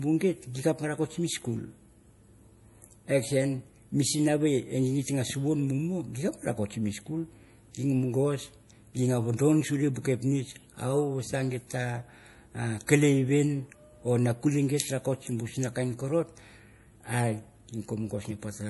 ge karno rakot sim skul. Acthen sim, mi simnavei gi te be suwun mumu gi kap no rakot sim skul ge monouos ge vadon sure bu kapnitch vaga git ba keilei vin or na kuleigit rakot sim busna karot a malan mongos va partara,